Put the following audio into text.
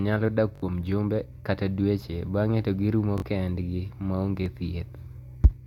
nyalo dak kuom jumbe kata dueche bang'e to girumo kend gi ma ong'e thieth.